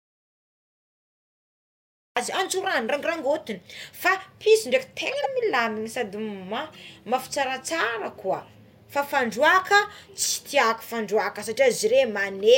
azy anjoragny rangorangotigny fa piso draiky tegna milamigny mmoa mafy tsaratsara koa fa ny fandroàka tsy tiako fandroàka izy reo manaikitry